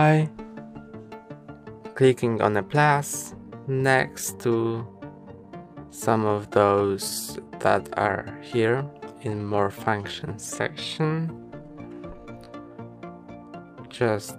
by clicking on a plus next to some of those that are here in more functions section just